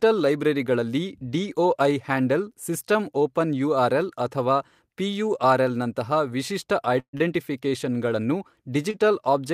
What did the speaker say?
ಲೈಬ್ರರಿಗಳಲ್ಲಿ DOI handle system open URL ಅಥವಾ PURL ನಂತಹ ವಿಶಿಷ್ಟ ಐಡೆಂಟಿಫಿಕೇಶನ್ ಗಳನ್ನು ಡಿಜಿಟಲ್ ಆಬ್ಜೆಕ್ಟ್